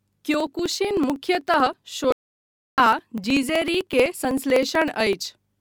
Kyokushin मुख्यतः Shotokan आ जीजे री के संश्लेषण अछि।